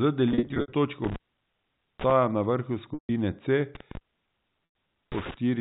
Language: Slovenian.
Z delitvijo točk ostaja na vrhu skupine C, štiri